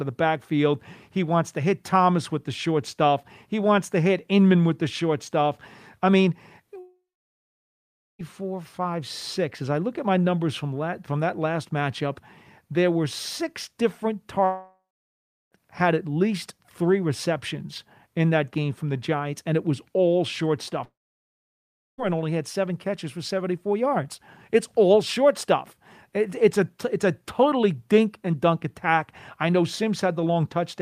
of the backfield. He wants to hit Thomas with the short stuff. He wants to hit Inman with the short stuff. I mean, four, five, six. As I look at my numbers from, la- from that last matchup, there were six different targets had at least three receptions in that game from the Giants, and it was all short stuff. McLaurin only had seven catches for 74 yards. It's all short stuff. It, it's a it's a totally dink and dunk attack. I know Sims had the long touchdown